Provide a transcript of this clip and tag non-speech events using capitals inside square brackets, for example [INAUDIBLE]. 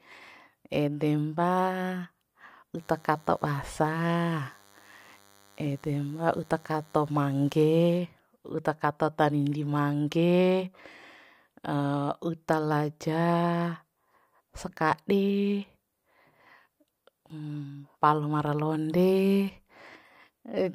edempa uta kato basa edem ra uta kato mangge uta kato tanindi mangge [HESITATION] uta laja sakad'i [HESITATION] palmara londe [HESITATION]